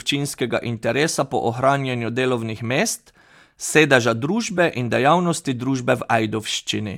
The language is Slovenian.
občinskega interesa po ohranjanju delovnih mest, sedeža družbe in dejavnosti družbe v Ajdovščini.